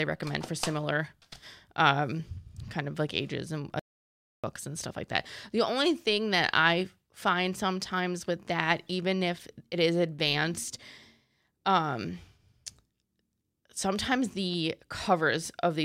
they recommend for similar. Um, kind of like ages and books and stuff like that. The only thing that I find sometimes with that, even if it is advanced, um, sometimes the covers of these